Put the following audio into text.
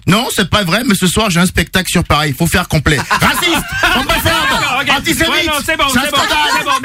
Non, c'est pas vrai, mais ce soir j'ai un spectacle sur pareil, faut faire complet. Raciste,